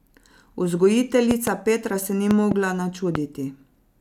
Vzgojiteljica Petra se ni mogla načuditi.